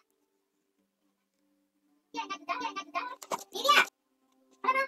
You want